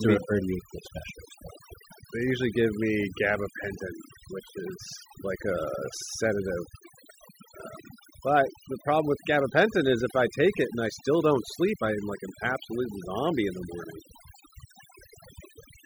to me, refer you to a specialist, probably. They usually give me gabapentin, which is like a sedative um, but the problem with gabapentin is if I take it and I still don't sleep, I am like an absolute zombie in the morning.